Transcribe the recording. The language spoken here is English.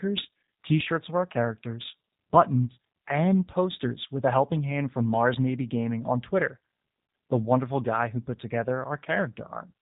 stickers, t shirts of our characters, buttons, and posters with a helping hand from Mars Maybe Gaming on Twitter, the wonderful guy who put together our character art.